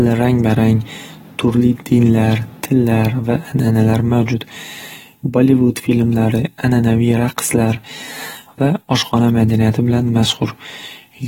rang barang turli dinlar, tillar va an'analar mavjud ballivud filmlari an'anaviy raqslar va oshxona madaniyati bilan mashxur